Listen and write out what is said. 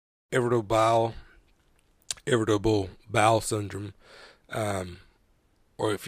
irritable bowel, irritable bowel syndrome, um, or if